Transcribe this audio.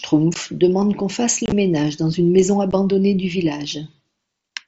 Schtroumpf demande qu'on fasse le ménage dans une maison abandonnée du village.